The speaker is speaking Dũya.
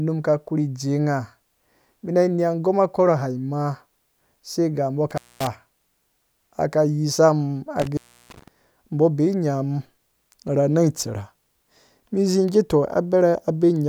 num ka korhu jee ngha mi na ni gom a kɔrɔha ma sei ga bo ka yisa mum bo beyi nya mum ra nan tsera mizi gee to abere abeyi nya